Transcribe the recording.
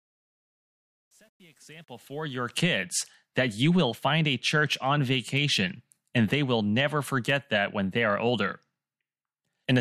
flesh. Set the example for your kids that you will find a church on vacation, and they will never forget that when they are older. In a